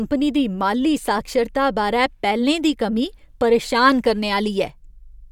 Company दी माल्ली साक्षरता बारै पैह्लें दी कमी परेशान करने आह्‌ली ऐ।